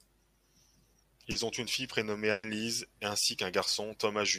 Ils ont une fille prénommée Annelise, ainsi qu'un garçon, Thomas